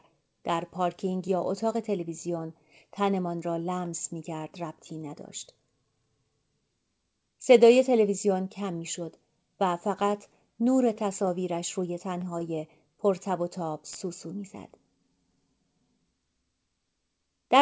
در پارکینگ یا اتاق تلویزیون تنمان را لمس می کرد ربطی نداشت. صدای تلویزیون کم می شد و فقط نور تصاویرش روی تنهای پرتب و تاب سوسو میزد. در